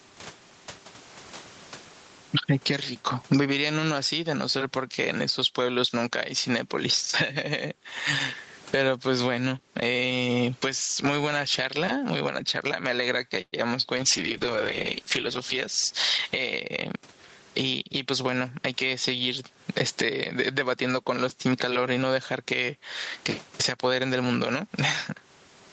Ay, qué rico. Viviría en uno así, de no ser porque en esos pueblos nunca hay Cinépolis. Pero pues bueno, eh, pues muy buena charla, muy buena charla. Me alegra que hayamos coincidido de filosofías. Eh, Y, y pues bueno, hay que seguir este, de- debatiendo con los Team Calor y no dejar que se apoderen del mundo, ¿no?